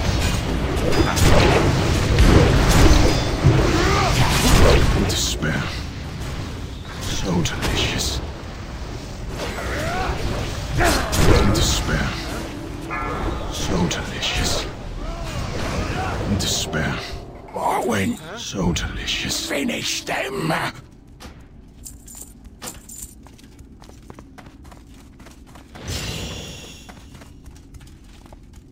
system.